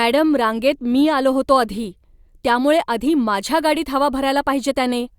Madam, रांगेत मी आलो होतो आधी, त्यामुळे आधी माझ्या गाडीत हवा भरायला पाहिजे त्याने.